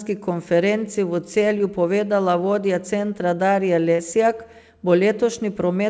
konferenci v Celju povedala vodja centra Darja Lesjak, bo letošnji promet